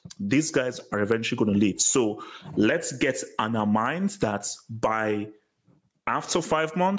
these guys are eventually going to leave. So let's get on our minds that by after five months,